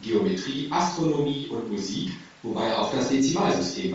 Geometrie, Astronomie und Musik, wobei auch das Dezimalsystem